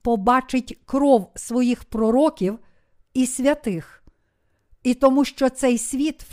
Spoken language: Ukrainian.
побачить кров своїх пророків і святих, і тому, що цей світ